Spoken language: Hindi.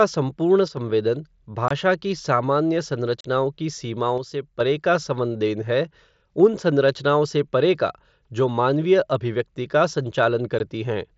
सम्पूर्ण संवेदन, भाषा की सामान्य संरचनाओं की, सीमाओं से परे का सवंदेन है, उन संरचनाओं से परे का, जो मानवीय अभिव्यक्ति का, संचालन करती हैं